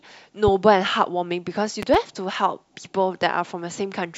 noble and heartwarming because you don't have to help people that are from the same country